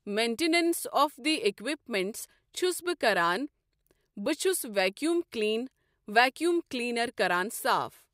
Maintenance of the equipments چھُس بہٕ کران بہٕ چھُس ویکیوٗم کلین ویکیوٗم کٕلیٖنر کران صاف۔